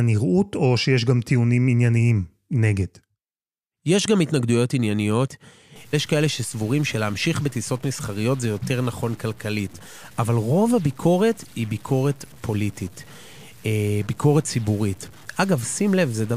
הנראות, או שיש גם טיעונים ענייניים נגד? יש גם התנגדויות ענייניות. יש כאלה שסבורים שלהמשיך בטיסות מסחריות זה יותר נכון כלכלית, אבל רוב הביקורת היא ביקורת פוליטית, אה, ביקורת ציבורית. אגב, שים לב, זה